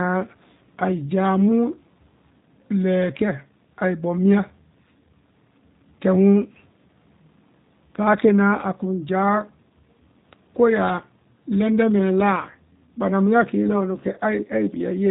ai jáa mu lɛɛ kɛ ai bɔ mia, kɛmu paakenaã a kuŋ jáa koe ya lɛndɛɛ mɛɛ la, banda mu ya kee lɔɔ nu kɛ ai ai i bia i yɛ